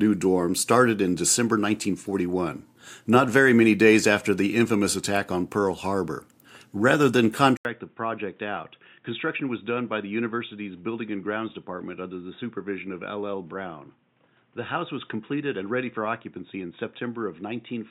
new dorm started in December 1941 not very many days after the infamous attack on Pearl Harbor. Rather than contract the project out, construction was done by the university's Building and Grounds Department under the supervision of L. L. Brown. The house was completed and ready for occupancy in September of